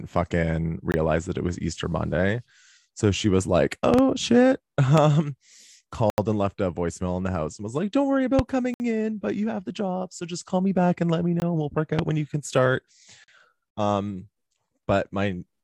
fucking realize that it was Easter Monday, so she was like, "Oh shit." Um, called and left a voicemail in the house and was like, "Don't worry about coming in, but you have the job, so just call me back and let me know, and we'll work out when you can start." Um, but my